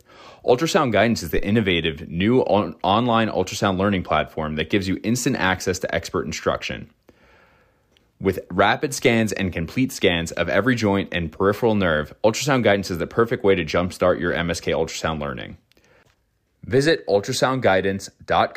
Ultrasound Guidance is the innovative new on- online ultrasound learning platform that gives you instant access to expert instruction. With rapid scans and complete scans of every joint and peripheral nerve, ultrasound guidance is the perfect way to jumpstart your MSK ultrasound learning. Visit ultrasoundguidance.com